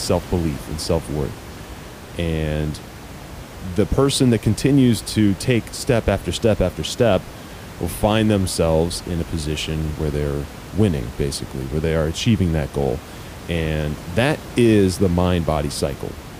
self belief and self worth. And the person that continues to take step after step after step will find themselves in a position where they're winning, basically, where they are achieving that goal. And that is the mind body cycle